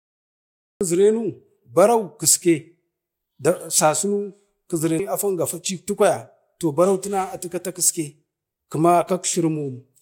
kezirenu barau kiske da sasunu kezuretu afən gafa ciptu kwaya, to barau tina atu katau kiske kuma kak tlarumu.